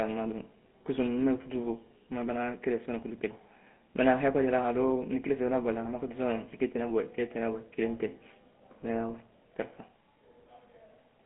nimdu kuzu nu mina kutu vo mina bana keleɛse na kutu kele. mɛ na hia ɛkuɛdila aloo nekeleɛsɛ ɔ nabʋɛla ɔma kutu zɔnɔ ekeletɛ ɔnabuɛ ekeletɛ ɔnabuɛ kele mute mɛlabʋɛ ata.